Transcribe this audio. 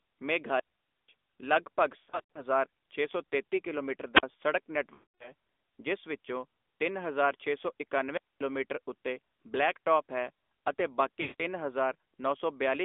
ਮੇਘਾਲਿਆ ਲਗਭਗ ਸੱਤ ਹਜ਼ਾਰ, ਛੇ ਸੌ ਤੇਤੀ ਕਿਲੋਮੀਟਰ ਦਾ ਸੜਕ ਨੈੱਟਵਰਕ ਜਿਸ ਵਿੱਚੋਂ ਤਿੰਨ ਹਜ਼ਾਰ, ਛੇ ਸੌ ਇਕੱਨਵੇਂ ਕਿਲੋਮੀਟਰ ਉੱਤੇ ਬਲੈਕ ਟੌਪ ਹੈ ਅਤੇ ਬਾਕੀ ਤਿੰਨ ਹਜ਼ਾਰ, ਨੌ ਸੌ ਬਿਆਲ਼ੀ